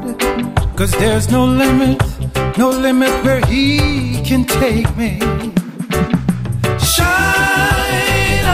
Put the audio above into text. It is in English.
Cause there's no limit, no limit where He can take me. Shine.